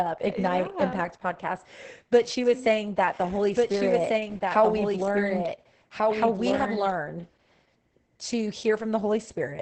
up. Ignite yeah. Impact podcast. But she was saying that the Holy Spirit, how we've learned, how we have learned to hear from the Holy Spirit